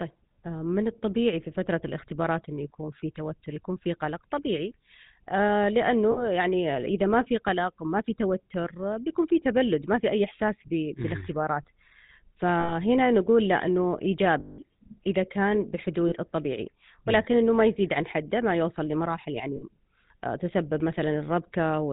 طيب آه، من الطبيعي في فترة الاختبارات أنه يكون في توتر يكون في قلق طبيعي آه، لأنه يعني إذا ما في قلق ما في توتر بيكون في تبلد ما في أي إحساس بالاختبارات فهنا نقول لا أنه إيجابي إذا كان بحدود الطبيعي نعم. ولكن أنه ما يزيد عن حده ما يوصل لمراحل يعني آه، تسبب مثلا الربكة